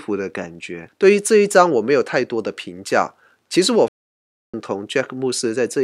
服的感觉。对于这一章，我没有太多的评价。其实我同 Jack 牧师在这